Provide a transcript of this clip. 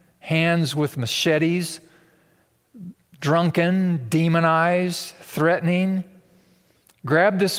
hands with machetes, drunken, demonized, threatening, grabbed this